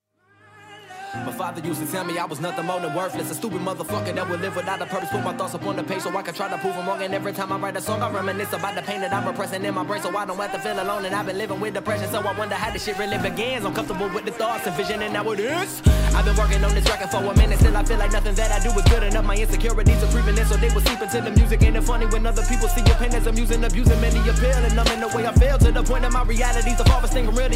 My father used to tell me I was nothing more than worthless. A stupid motherfucker that would live without a purpose. Put my thoughts upon the page so I can try to prove them wrong. And every time I write a song, I reminisce about the pain that I'm repressing in my brain so I don't have to feel alone. And I've been living with depression, so I wonder how this shit really begins. I'm comfortable with the thoughts and vision, and now it is. I've been working on this record for a minute, still I feel like nothing that I do is good enough. My insecurities are creeping in, so they will sleep into the music. Ain't it funny when other people see your pain as I'm using, abusing many pill, and I'm in the way I feel to the point that my reality's the farthest thing from really.